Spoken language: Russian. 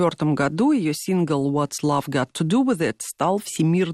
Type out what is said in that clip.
году ее сингл «What's Love Got to Do With It» стал всемирным